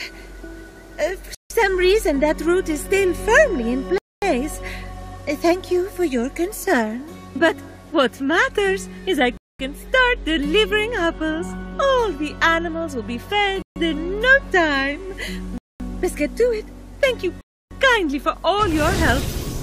Uh, for some reason, that root is still firmly in place. Uh, thank you for your concern. But what matters is I can start delivering apples. All the animals will be fed in no time. Let's get to it. Thank you kindly for all your help.